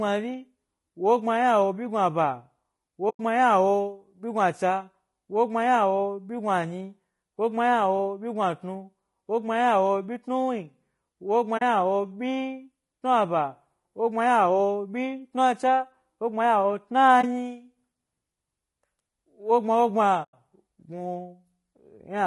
gbmari, wogbma ynawo byi gnua ba, wogbma yna wobyi gnuacha, wogbma ynawo byi snu anyi, wogbma ynaw byi gnuatnu, wogbma ynawo byi tnuwni, wogbma ynawo byi tnaba, wogbma ynawo byi tnacha, wogbma ynawo tnayi, wogbma wogbwa gnu yna